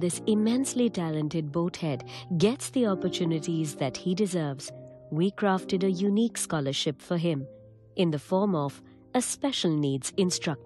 this immensely talented boathead gets the opportunities that he deserves, we crafted a unique scholarship for him in the form of a special needs instructor.